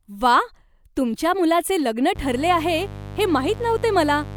व्वा! तुमच्या मुलाचे लग्न ठरले आहे हे माहीत नव्हते मला!